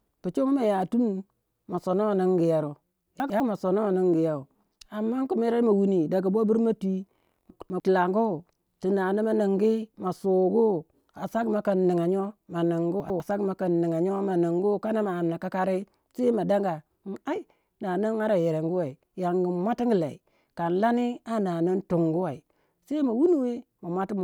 pu chongo maya tum ma sona ninguyeru yoku ma masonou ninguyou, amma ku mere mawuni pwi bobrime twi ma tilangu ti nana moh ningi masugu a sagmou kin ninga nyor ma ningu kanda ma amna kakari, sei ma danga min ai nanan ara yeranguwei yangu in mautingi lei kan lani ara nanan tunguwe, sei ma wuniwe ma mwatimume